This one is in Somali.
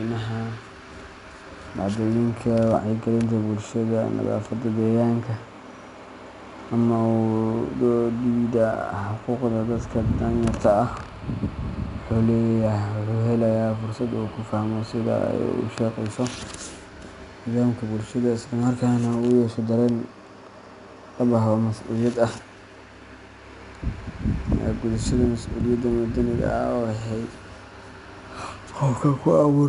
dadweynaha, doorashooyinka, wacyigelinta bulshada, nadaafadda deegaanka, ama u doodidda xuquuqda dadka dan-yarta ah, wuxuu helayaa fursad uu ku fahmo sida ay u shaqeyso nidaamka bulshada, isla markaana uu u yeesho dareen dhab ah oo masuuliyad ah. Gudashada mas’uuliyadda madaniga ah waxay qofka ku abuurtaa